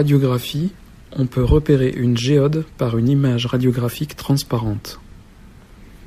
radiographie, on peut repérer une géode par une image radiographique transparente.